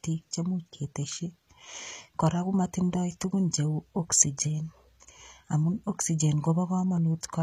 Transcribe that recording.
chemuch keteshi kora komatindoi tukun cheu oxygen amun oxygen kobo komonut